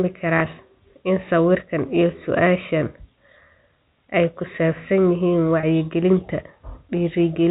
karaa in sawiirkaan iyo suashan aay kusaabsan yihiin wacyi galinta, diiri